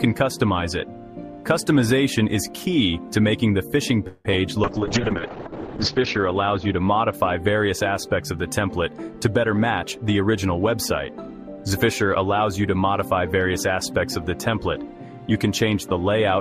can customize it. Customization is key to making the phishing page look legitimate. Zfisher allows you to modify various aspects of the template to better match the original website. Zfisher allows you to modify various aspects of the template. You can change the layout,